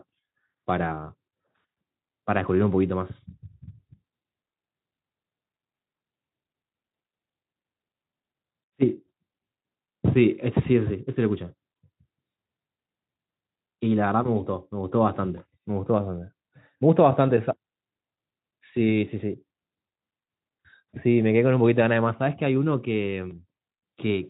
para, para descubrir un poquito más. Sí, sí, ese sí, ese sí, ese lo escuché. Y la verdad me gustó, me gustó bastante, me gustó bastante. Me gustó bastante esa. Sí, sí, sí. Sí, me quedé con un poquito de ganas de más. ¿Sabes que hay uno que, que,